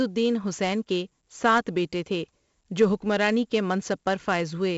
عزالدین حسین کے سات بیٹے تھے جو حکمرانی کے منصب پر فائز ہوئے